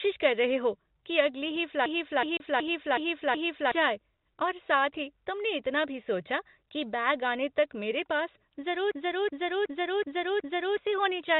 कर रहे हो कि अगली ही फ्लाइट जाए और साथ ही तुमने इतना भी सोचा कि बैग आने तक मेरे पास ज़रूरी पैसे होने